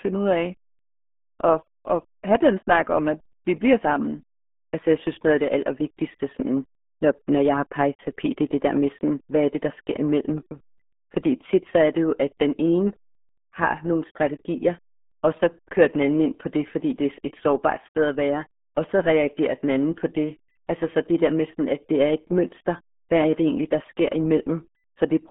finde ud af, og, og have den snak om, at vi bliver sammen. Altså, jeg synes noget af det allervigtigste, sådan, når, når jeg har parterapi, det er det der med sådan, hvad er det, der sker imellem dem? Fordi tit så er det jo, at den ene har nogle strategier, og så kører den anden ind på det, fordi det er et sårbart sted at være, og så reagerer den anden på det. Altså så det der med sådan, at det er et mønster, hvad er det egentlig, der sker imellem? Så det